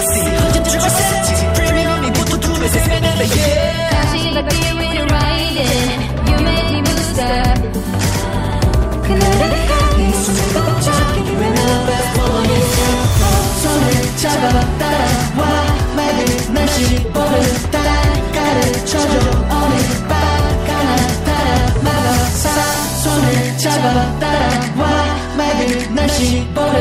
그날의 향해 숨을 바짝 기회나 best 모먼이 손을 잡아 따라와 맑은 날씨 보름달 가르쳐줘 오늘 밤 가나 따라 마법사 손을 잡아 따라와 맑은 날씨